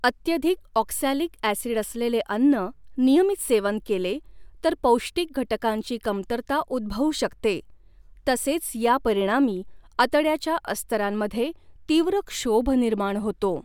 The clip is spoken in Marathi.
अत्यधिक ऑक्सॅलिक ॲसिड असलेले अन्न नियमित सेवन केले तर पौष्टिक घटकांची कमतरता उद्भवू शकते तसेच यापरिणामी आतड्याच्या अस्तरांमध्ये तीव्र क्षोभ निर्माण होतो.